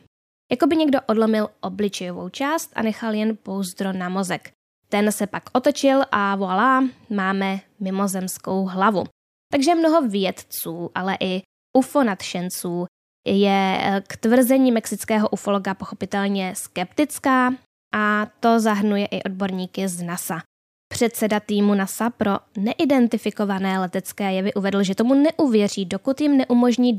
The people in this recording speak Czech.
Jako by někdo odlomil obličejovou část a nechal jen pouzdro na mozek. Ten se pak otočil a voilà, máme mimozemskou hlavu. Takže mnoho vědců, ale i UFO nadšenců je eh, k tvrzení mexického ufologa pochopitelně skeptická a to zahrnuje i odborníky z NASA. Předseda týmu NASA pro neidentifikované letecké jevy uvedl, že tomu neuvěří, dokud jim neumožní